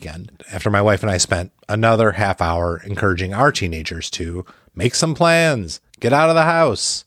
weekend after my wife and I spent another half hour encouraging our teenagers to make some plans, get out of the house.